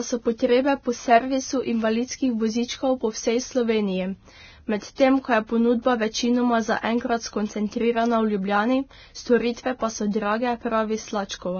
so potrebe po servisu invalidskih vozičkov po vsej Sloveniji, medtem ko je ponudba večinoma zaenkrat skoncentrirana v Ljubljani, storitve pa so drage, pravi Slačkova.